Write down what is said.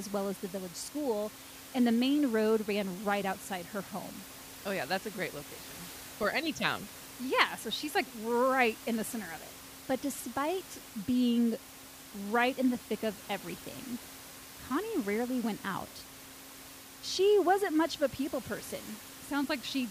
as well as the village school, and the main road ran right outside her home. Oh, yeah, that's a great location for any town. Yeah, so she's like right in the center of it. But despite being right in the thick of everything, Connie rarely went out. She wasn't much of a people person. Sounds like she